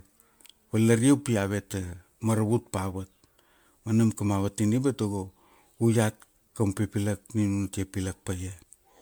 valaria pi aveta maravut pa avet ma nam kamava tiniba tago u iat kaum pipilak nina nana tia pilak paia.